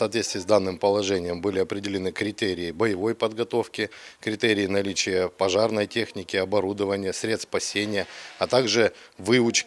соответствии с данным положением были определены критерии боевой подготовки, критерии наличия пожарной техники, оборудования, средств спасения, а также выучки